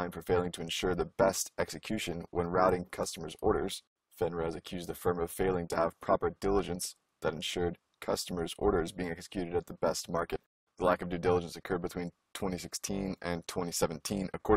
for failing to ensure the best execution when routing customers' orders. FINRA has accused the firm of failing to have proper diligence that ensured customers' orders being executed at the best market. The lack of due diligence occurred between 2016 and 2017. According